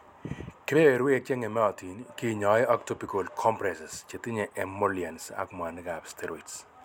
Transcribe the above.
Kebeberwek cheng'emotin kinyoe ak topical compresses chetinye emollients ak mwanikab steroids